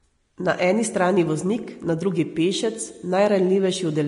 Na eni strani voznik, na drugi pešec, najranljivejši